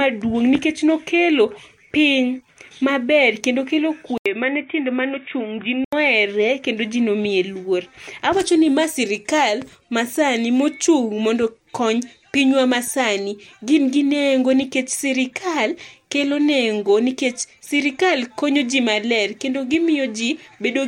maduong' nikech ne okelo piny mabed kendo kiny kelo kwe mane tim mane ochung' ji ne ohere kendo ji ne omiye lur. Awacho ni mae sirikal masani mochung' mondo okony pinywa masani gi ngo nikech sirkal kelo nengo nikech sirikal konyo ji maler kendo gimiyo ji bedo